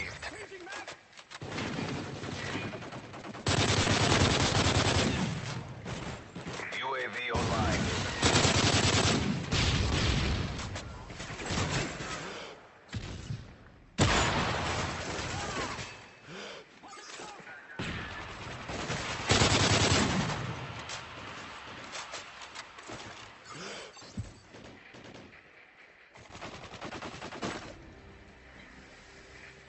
be